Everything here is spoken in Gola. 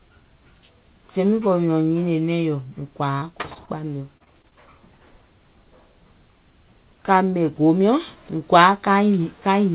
Sèè miŋ gò nɔ̀ŋ nyìnìè nɛ̀ŋ yòò mìŋ kɔ̀àa ko sukpà mio, ka ɓèmè go miɔ̀ŋ, mìŋ kɔ̀àa kaiŋ